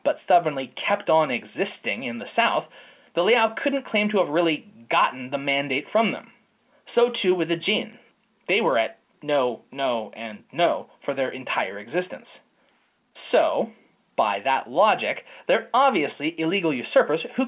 but stubbornly kept on existing in the South, the Liao couldn't claim to have really gotten the mandate from them. So too with the Jin. They were at no, no, and no for their entire existence. So, by that logic, they're obviously illegal usurpers who